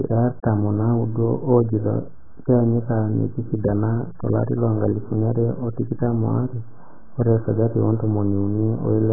e artam onaudo oojito keenyita metisidana to larii loonkalifuni are o tikitam aare ore esajati oontomoni unii oile